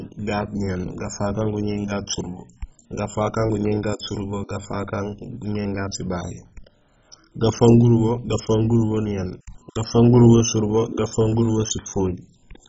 gaat niyanuur, gafaak aan guñéén gaat surubo, gafaak aan guñéén gaat sifojiir, gafaak aan guñéén gaat sibagiir, gafang gurubo, gafang gurubo niyanuur, gafang gurubo surubo, gafang gurubo sifojiir,